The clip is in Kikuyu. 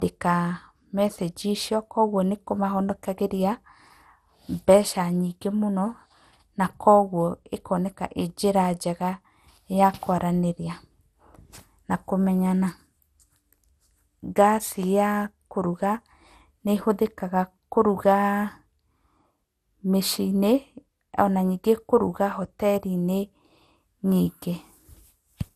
kwandĩka message icio, kwoguo nĩ kũmahonokagĩria mbeca nyingĩ mũno na kwoguo ĩkoneka ĩĩ njĩra njega na kwaranĩria na kũmenyana. Gasi ya kũruga nĩ ĩhũthĩkaga kũruga mĩciĩ-inĩ ona ningĩ kũruga hoteri-inĩ nyingĩ.